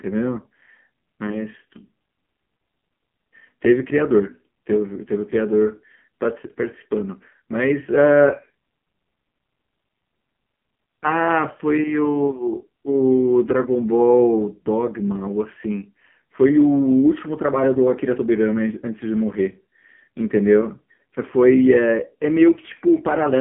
entendeu? Mas tu- teve criador, teve, teve criador partici- participando. Mas é, Ah, foi o, o Dragon Ball Dogma, ou assim. Foi o último trabalho do Akira Tobirama an- antes de morrer, entendeu? Eh, Foi, é, é meio que, tipo, paralelo